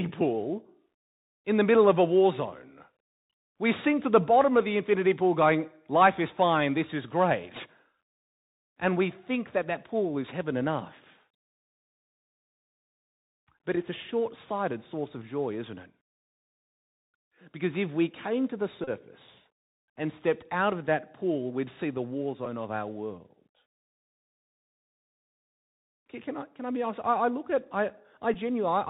pool in the middle of a war zone. We sink to the bottom of the infinity pool going, life is fine, this is great. And we think that that pool is heaven enough. But it's a short sighted source of joy, isn't it? Because if we came to the surface and stepped out of that pool, we'd see the war zone of our world. Can I, can I be honest? I, I look at, I, I genuinely,